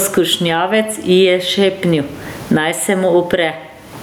skušnjavec ji je šepnil, naj se mu upre.